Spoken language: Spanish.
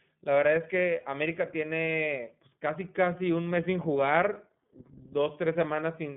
La verdad es que América tiene pues, casi casi un mes sin jugar, dos, tres semanas sin,